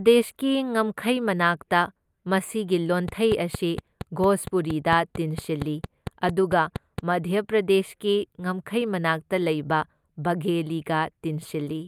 ꯄ꯭ꯔꯗꯦꯁꯀꯤ ꯉꯝꯈꯩ ꯃꯅꯥꯛꯇ, ꯃꯁꯤꯒꯤ ꯂꯣꯟꯊꯩ ꯑꯁꯤ ꯚꯣꯖꯄꯨꯔꯤꯗ ꯇꯤꯟꯁꯤꯜꯂꯤ, ꯑꯗꯨꯒ ꯃꯙ꯭ꯌ ꯄ꯭ꯔꯗꯦꯁꯀꯤ ꯉꯝꯈꯩ ꯃꯅꯥꯛꯇ ꯂꯩꯕ ꯕꯘꯦꯂꯤꯒ ꯇꯤꯟꯁꯤꯜꯂꯤ꯫